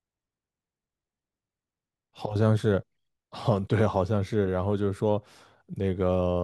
好像是，啊，对，好像是。然后就是说，那个